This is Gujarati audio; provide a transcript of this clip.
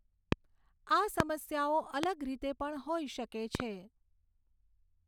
આ સમસ્યાઓ અલગ રીતે પણ હોઈ શકે છે.